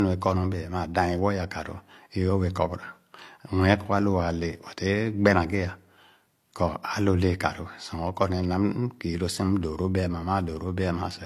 nu e’kɔ nɔ béé maa dāen i’wo ya ka’lōō, i-é o’bēē kɔ gara. Mue é kɔ alō āā lee but é ghɛ ā kɔ alō lee ka’lōō sah o’kɔne m’ns m’ku lóó si ama, m’dōō lóó bee’ms, maa dōō lóó bee’ma seh.